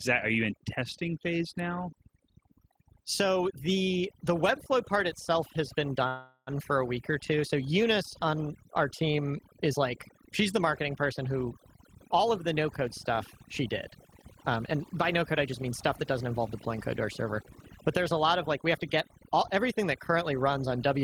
exact are you in testing phase now so the the webflow part itself has been done for a week or two so eunice on our team is like she's the marketing person who all of the no code stuff she did um, and by no code, I just mean stuff that doesn't involve deploying code to our server. But there's a lot of like, we have to get all everything that currently runs on